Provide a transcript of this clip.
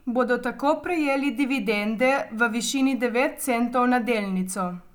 bodo tako prejeli dividende v višini devet centov na delnico.